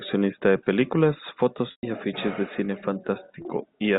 coleccionista de películas, fotos y afiches de cine fantástico y